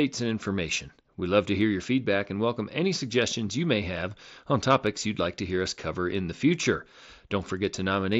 and information. We love to hear your feedback and welcome any suggestions you may have on topics you'd like to hear us cover in the future. Don't forget to nominate